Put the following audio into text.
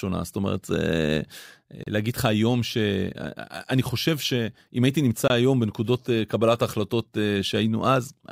שונה זאת אומרת להגיד לך היום שאני חושב שאם הייתי נמצא היום בנקודות אה, קבלת ההחלטות אה, שהיינו אז